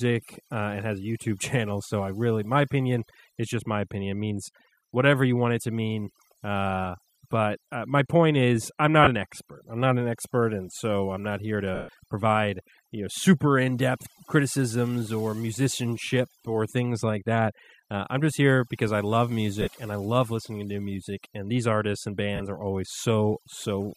music uh, and has a YouTube channel. So I really, my opinion is just my opinion. It means whatever you want it to mean. Uh, but uh, my point is, I'm not an expert. I'm not an expert, and so I'm not here to provide you know super in depth criticisms or musicianship or things like that. Uh, I'm just here because I love music and I love listening to music, and these artists and bands are always so so